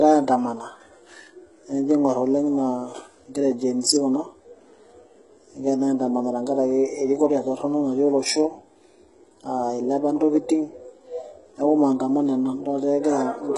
aiandamana, keingor oleng naa gen z kuna. Egira naa aindamana tenkaraki erikore torono natii olosho. Eilepa intokiting neaku maandamano ena, idol ajo